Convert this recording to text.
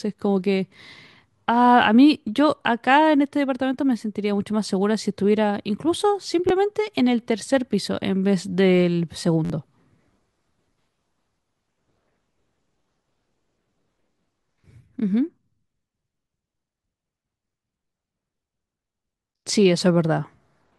como que... Ah, a mí, yo acá en este departamento me sentiría mucho más segura si estuviera incluso simplemente en el tercer piso en vez del segundo. Ujú. Sí, eso es verdad.